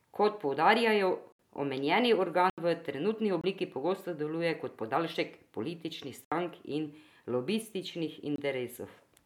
Kot poudarjajo, omenjeni organ v trenutni obliki pogosto deluje kot podaljšek političnih strank in lobističnih interesov.